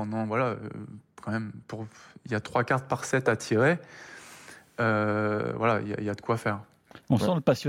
pendant, voilà, euh, quand même, il y a trois cartes par set à tirer. voilà, il y, a de quoi faire. On sent le passionné